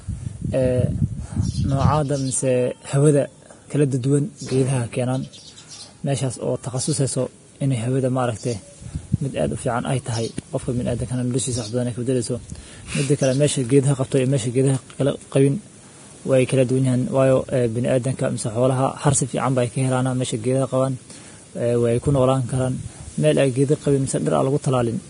[sarrak] eee, nucaada maasee hawada kala duwan giidhaha keenaan meeshas oo taqasu seeso inay hawada maalagte. Mid aad u fiican ay tahay qofka bini'adan ka hor umarsiiyay xubnoow dayso. Muddo kale meesha giidha qabto iyo meesha giidha kela-qabin way kala duwan yaan. Waayo, bini'adanka misoo xogolaha harsif ci'anba ay ka helaan meesha giida qaban, ee, way ku noolaan karaan. Meel aggiidu qabiisna dhir aalagu tallaalay.